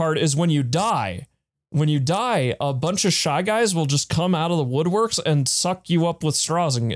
part is when you die when you die, a bunch of shy guys will just come out of the woodworks and suck you up with straws, and,